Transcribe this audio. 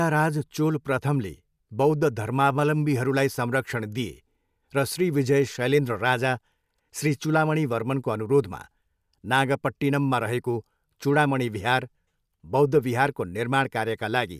राजाराज चोल प्रथमले बौद्धधर्मावलम्बीहरूलाई संरक्षण दिए र श्रीविजय शैलेन्द्र राजा श्री चुलामणीवर्मनको अनुरोधमा नागपट्टिनममा रहेको चुडामणि बिहार, बौद्ध बिहारको निर्माण कार्यका लागि